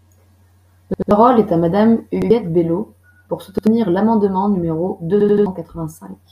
La parole est à Madame Huguette Bello, pour soutenir l’amendement numéro deux cent quatre-vingt-cinq.